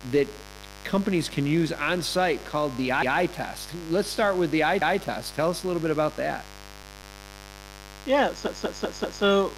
that companies can use on site called the I test let's start with the I test tell us a little bit about that yeah, so